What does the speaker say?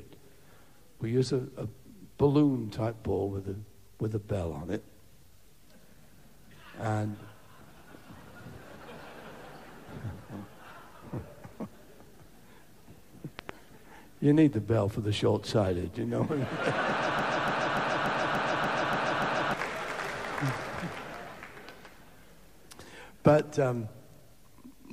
it. We use a, a balloon type ball with a with a bell on it. And you need the bell for the short sighted, you know. but um,